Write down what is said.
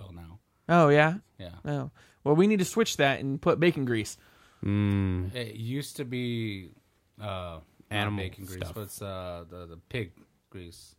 oil now. Oh yeah. Yeah. Oh well, we need to switch that and put bacon grease. Mm. It used to be uh, animal bacon stuff. grease, but it's uh, the the pig grease.